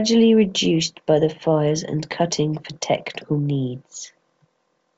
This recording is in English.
gradually reduced by the fires and cutting for technical needs.